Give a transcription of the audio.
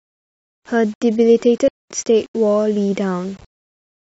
her debilitated state wore Lee down